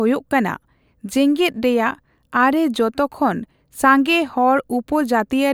ᱦᱳᱭᱳᱜ ᱠᱟᱱᱟ ᱡᱮᱜᱮᱫ ᱨᱮᱭᱟᱜ ᱟᱨᱮ ᱡᱷᱚᱛᱚᱠᱷᱚᱱ ᱥᱟᱸᱜᱮ ᱦᱚᱲ ᱩᱯᱡᱟᱹᱛᱤᱭᱟᱹᱨᱤ